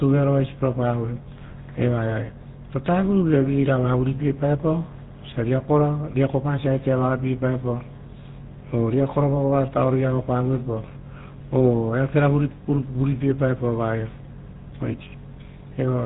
rutu pura pavoi evaia uvutarovuia vigei raga va vuri piepao vosia riakopa sieateia a auepiepari oo riakora vo varataro ia vaavapie parivopa oo eakera varipie paro vaia eisi eva